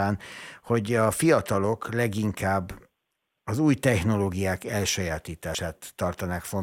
tán, hogy a fiatalok leginkább az új technológiák elsajátítását tartanák